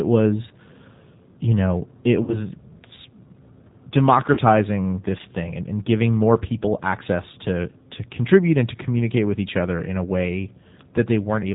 was, you know, it was democratizing this thing and, and, giving more people access to to contribute and to communicate with each other in a way that they weren't able